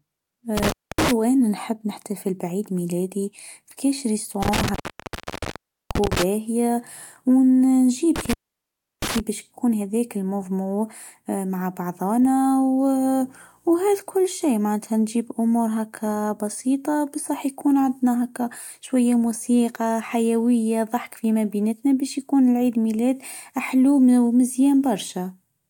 وين نحب نحتفل بعيد ميلادي؟ في كيشي ريستوران وباهيا ونجيب بش يكون هذاك كامل مع بعظنا وهذا كل شيء معناتها نجيب امور هكا بسيطه بس راح يكون عندنا هكا شويه موسيقى حيو.يه ضحك في ما بيناتنا بس يكون العيد ميلاد احلونا ومزيان برشا.